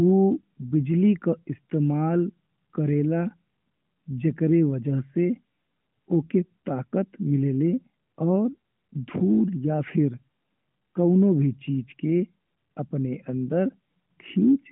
ऊ बिजली का इस्तेमाल करेला। जेकर वजह से वो के ताकत मिलेले और धूल या फिर कउनो भी चीज के अपने अंदर खींच